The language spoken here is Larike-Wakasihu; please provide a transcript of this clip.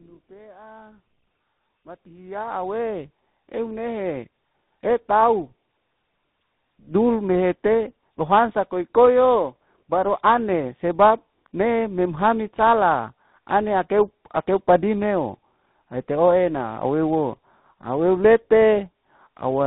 ninu pea mati hiya awwe eunehe etau dul mehete mehansa koi koioo baru ane sebab nehe nenhamid sala ane akeu, akeu padineo eteo ena awew woo awew lete aweri